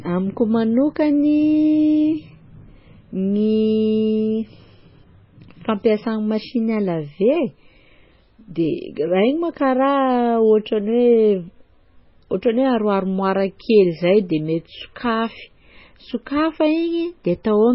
Amiko manokany gny f- fampiasa machine à laver de raha igny ma karaha ohatran'ny hoe- ohatran'ny hoe aroaromoara kely zay de mety sokafy, sokafa igny de atao ao